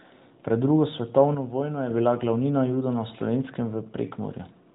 Pred drugo svetovno vojno je bila glavnina Judov na Slovenskem v Prekmurju.